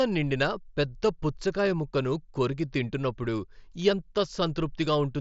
నిండిన పెద్ద పుచ్చకాయ ముక్కను కొరికి తింటున్నపుడు ఎంత సంతృప్తిగా